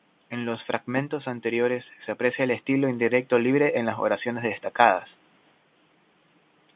En los fragmentos anteriores, se aprecia el estilo indirecto libre en las oraciones destacadas.